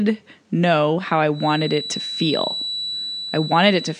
know how I wanted it to feel. I wanted it to